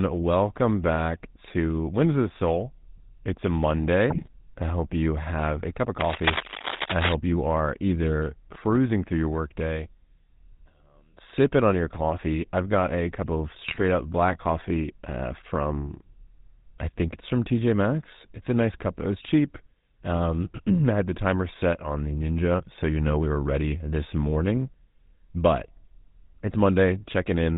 Welcome back to Wind of the Soul. It's a Monday. I hope you have a cup of coffee. I hope you are either cruising through your workday, sipping on your coffee. I've got a cup of straight up black coffee uh, from, I think it's from TJ Maxx. It's a nice cup that was cheap. Um, I had the timer set on the Ninja, so you know we were ready this morning. But it's Monday, checking in